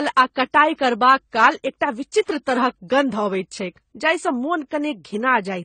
आ कटाई करबाकाल एकटा विचित्र तरहक गन्ध अबैत छैक जाहिसँ मन कनेक घिना जाइत